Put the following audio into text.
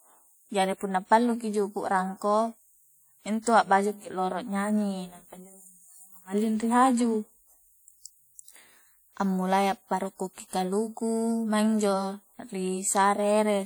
jari punna pallu ki juku' rangko intu a'baju ki rolo nyanyi nampa injo nyanyia nu malling ri haju ammulai a'parukku ki kaluku, maing injo ri sare ere